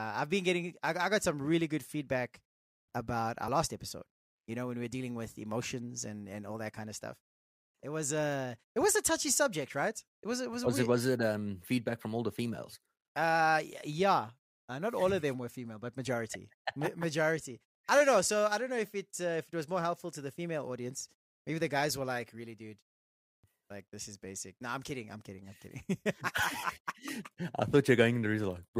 I've been getting, I, I, got some really good feedback about our last episode. You know, when we were dealing with emotions and and all that kind of stuff. It was a it was a touchy subject, right? It was it was was weird... it was it um feedback from all the females? Uh yeah, uh, not all of them were female, but majority Ma- majority. I don't know. So I don't know if it uh, if it was more helpful to the female audience. Maybe the guys were like, "Really, dude, like this is basic. No, I'm kidding. I'm kidding. I'm kidding. I thought you're going to the reason like,